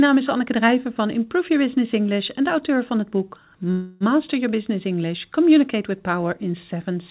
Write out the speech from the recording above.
naam is Anneke Drijven van Improve Your Business English en de auteur van het boek Master Your Business English: Communicate with Power in 7